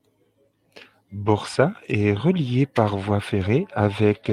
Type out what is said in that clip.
Borșa est reliée par voie ferrée avec